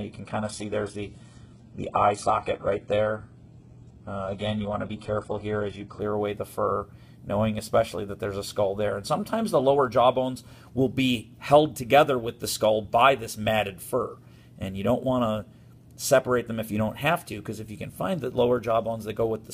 you can kind of see there's the, the eye socket right there. Uh, again, you want to be careful here as you clear away the fur knowing especially that there's a skull there. And sometimes the lower jawbones will be held together with the skull by this matted fur. And you don't want to separate them if you don't have to, because if you can find the lower jawbones that go with the